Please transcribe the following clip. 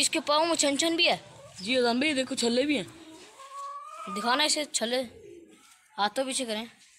इसके पाँव में छन छन भी है जी अजान भाई देखो छल्ले भी हैं दिखाना इसे छल्ले हाथों पीछे करें